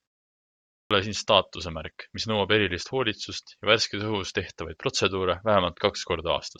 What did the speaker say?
ole siin staatuse märk, mis nõuab erilist hoolitsust ja värskes õhus tehtavaid protseduure vähemalt kaks korda aastas.